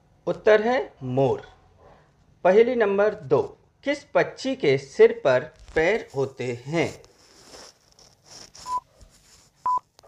उत्तर है मोर पहली नंबर दो किस पक्षी के सिर पर पैर होते हैं